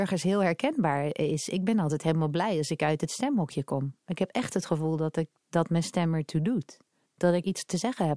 burgers heel herkenbaar is. Ik ben altijd helemaal blij als ik uit het stemhokje kom. Ik heb echt het gevoel dat, ik, dat mijn stem ertoe doet. Dat ik iets te zeggen heb